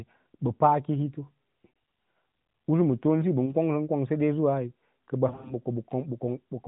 ɓə paako hito usu ma tone si ɓən kongsən konga seɗe suwai kə ham ɓə ko